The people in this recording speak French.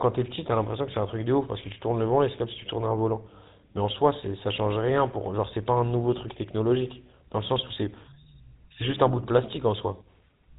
quand t'es petit, t'as l'impression que c'est un truc de ouf parce que tu tournes le volant et c'est comme si tu tournais un volant. Mais en soi, c'est, ça change rien pour, genre, c'est pas un nouveau truc technologique dans le sens où c'est, c'est juste un bout de plastique en soi.